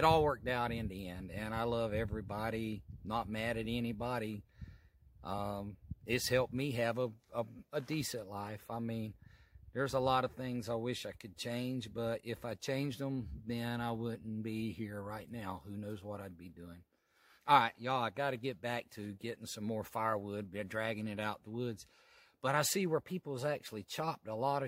all worked out in the end, and I love everybody. Not mad at anybody. Um, it's helped me have a, a, a decent life. I mean, there's a lot of things I wish I could change, but if I changed them, then I wouldn't be here right now. Who knows what I'd be doing. All right, y'all, I got to get back to getting some more firewood, dragging it out the woods. But I see where people's actually chopped a lot of